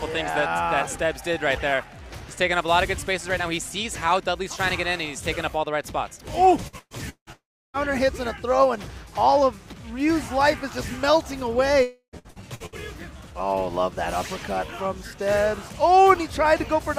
yeah. things that, that Stebs did right there. He's taking up a lot of good spaces right now. He sees how Dudley's trying to get in, and he's taking up all the right spots. Oh, counter hits and a throw, and all of Ryu's life is just melting away. Oh, love that uppercut from Stebs. Oh, and he tried to go for